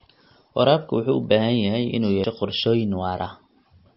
Waraabka wuxuu u baahan yahay inuu yeesho qorshooyin waara.